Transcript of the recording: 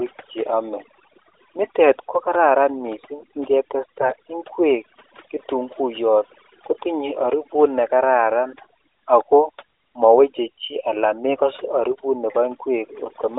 che one nitet ko kararan missing Ingatestone ingwek ketunguyot kotinye aribut ne kararan ako mo moweche chii ala mekose aribut nebo ingwek kot